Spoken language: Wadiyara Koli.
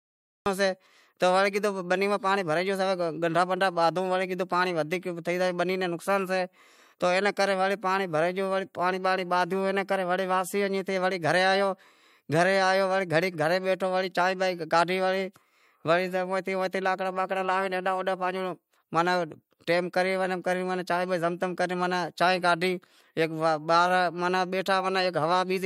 گیوں ہوشے تو وڑے کیدہو بنی ماہ پانڑی بھرے گیو ہوشے تو گنڈھا بنڈھا بادھوں وڑے متی پانڑی ودھیک تھئی زائے بنی ناں نقصان تھے تو ایئنے کرے پانڑی بھرے گیو تو وڑے پانڑی بادھیو تو وڑے گھرے آیو۔ گھرے بیٹھو تو چانہیں بانہیں کاڈھی وڑے لانکڑا بانکڑا لاہوے وڑے ٹیم کاڈھے جم تم کرے چانیہں کاڈھی ماناں بیٹھا ہیڈاں ہوا